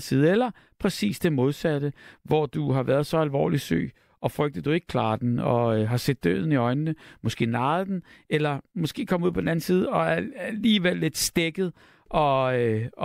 side, eller præcis det modsatte, hvor du har været så alvorlig syg, og frygtede, du ikke klarer den, og øh, har set døden i øjnene, måske narret den, eller måske kommet ud på den anden side, og er alligevel lidt stækket, og, øh,